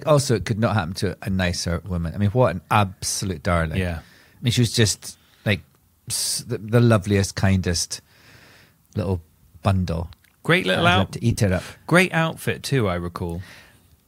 also it could not happen to a nicer woman. I mean, what an absolute darling! Yeah, I mean, she was just like the, the loveliest, kindest little bundle. Great little outfit. to eat it up. Great outfit too, I recall.